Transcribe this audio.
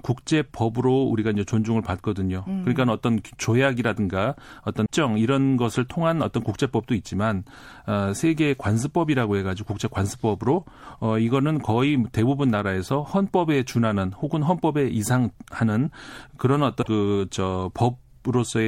국제 법으로 우리가 이제 존중을 받거든요. 음. 그러니까 어떤 조약이라든가 어떤 협정 이런 것을 통한 어떤 국제법도 있지만 어, 세계 관습법이라고 해가지고 국제 관습법으로 어, 이거는 거의 대부분 나 우리나라에서 헌법에 준하는 혹은 헌법에 이상하는 그런 어떤 그 저 법으로서의